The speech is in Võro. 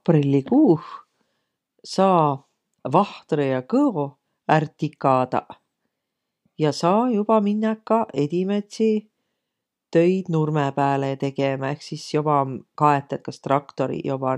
Aprilikuuh saa vahtrõ ja kõo ärq tikadaq ja saa joba minnäq ka edimätsi töid nurmõ pääle tegemä, ehk sis joba, kaet, et kas traktoriq joba